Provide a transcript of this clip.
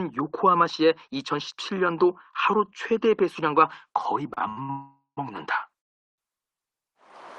요코하마시의 2017년도 하루 최대 배수량과 거의 맞먹는다.